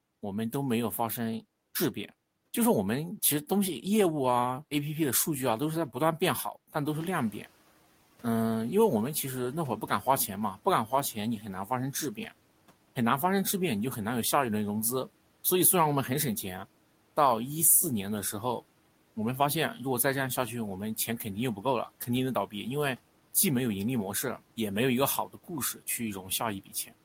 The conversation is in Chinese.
我们都没有发生质变。就是我们其实东西、业务啊、A P P 的数据啊，都是在不断变好，但都是量变。嗯，因为我们其实那会儿不敢花钱嘛，不敢花钱，你很难发生质变，很难发生质变，你就很难有下一轮融资。所以，虽然我们很省钱，到一四年的时候，我们发现如果再这样下去，我们钱肯定又不够了，肯定能倒闭，因为既没有盈利模式，也没有一个好的故事去融下一笔钱。